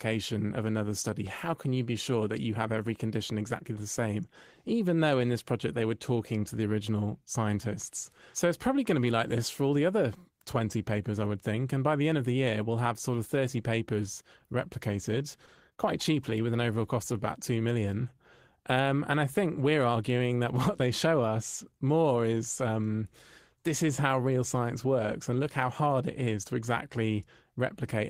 replication of another study. How can you be sure that you have every condition exactly the same? Even though in this project they were talking to the original scientists. So it's probably going to be like this for all the other 20 papers, I would think. And by the end of the year, we'll have sort of 30 papers replicated quite cheaply with an overall cost of about 2 million. Um, and I think we're arguing that what they show us more is um, this is how real science works, and look how hard it is to exactly replicate